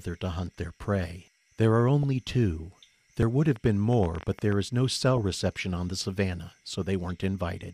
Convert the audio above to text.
to hunt their prey. There are only two. There would have been more, but there is no cell reception on the savanna, so they weren't invited.